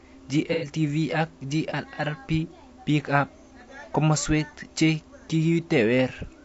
GLTV ak GLRRP pik ab komaswek che kikitewer